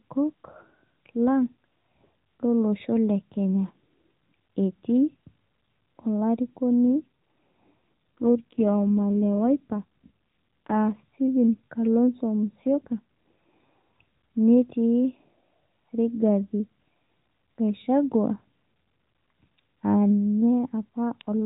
lang lilosho le kenya etii olarikoni lorkiama lenwipa asteven kalonzo musyoka netii rigathi gashagwa aa ninye apa